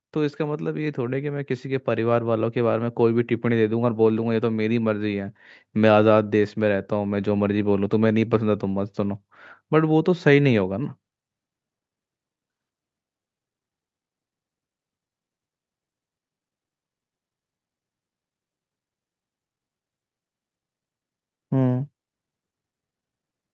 तो इसका मतलब ये थोड़े कि मैं किसी के परिवार वालों के बारे में कोई भी टिप्पणी दे दूंगा और बोल दूंगा ये तो मेरी मर्जी है मैं आज़ाद देश में रहता हूँ मैं जो मर्जी बोलूँ तुम्हें नहीं पसंद है तुम मत सुनो बट वो तो सही नहीं होगा ना हम्म